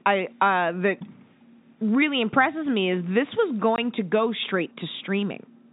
I uh, that really impresses me is this was going to go straight to streaming.